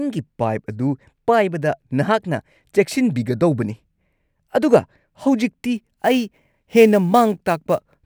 pipe ꯑꯗꯨ ꯄꯥꯏꯕꯗ ꯅꯍꯥꯛꯅ ꯆꯦꯛꯁꯤꯟꯕꯤꯒꯗꯧꯕꯅꯤ, ꯑꯗꯨꯒ ꯍꯧꯖꯤꯛꯇꯤ ꯑꯩ ꯍꯦꯟꯅ ꯃꯥꯡ-ꯇꯥꯛꯄ